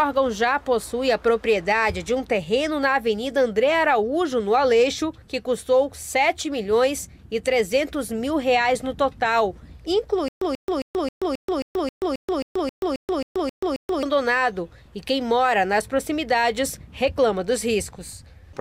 órgão já possui a propriedade de um terreno na Avenida André Araújo, no Aleixo, que custou 7 milhões e 300 mil reais no total, incluindo abandonado e quem mora nas proximidades reclama dos riscos. Por